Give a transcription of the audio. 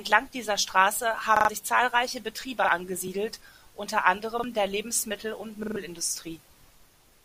Entlang dieser Straße haben sich zahlreiche Betriebe angesiedelt, unter anderem der Lebensmittel- und Möbelindustrie.